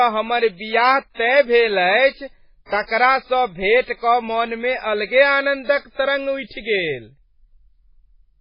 हमर बियाह तय भेल अछि तकरासँ भेट कऽ मनमे अलगे आनन्दक तरङ्ग उठि गेल।